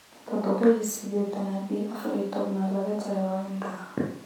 toddoba iyo siddeetan iyo afar iyo toban laga jaray waa inta